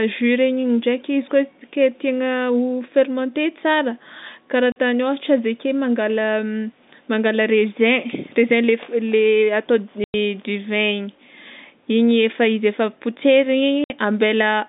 jus regny ndraiky izy koa ke tiagna ho fermente tsara kara atao ôhatra izy ake, mangala mangala raisin raisin le f- atao ny duvin igny, igny efa izy efa potseriny igny ambela